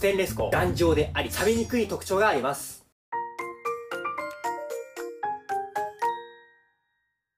テンレス鋼頑丈であり、錆びにくい特徴があります。